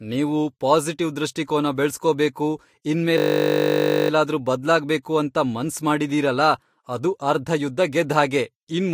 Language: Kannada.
ನೀವು ಪಾಸಿಟಿವ್ ದೃಷ್ಟಿಕೋನ ಬೆಳ್ಸ್ಕೋಬೇಕು, ಇನ್ಮೇಲಾದ್ರೂ ಬದ್ಲಾಗ್ಬೇಕು ಅಂತ ಮನ್ಸ್ ಮಾಡಿದೀರಲ, ಅದು ಅರ್ಧ ಯುದ್ಧ ಗೆದ್ದ್ ಹಾಗೆ!